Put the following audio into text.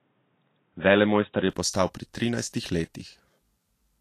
Velemojster je postal pri trinajstih letih!